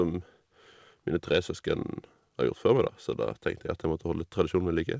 Som mine tre søsken har gjort før meg, da, så da tenkte jeg at jeg måtte holde tradisjonen ved like.